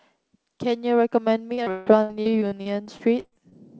can you recommend me a restaurant near Union Street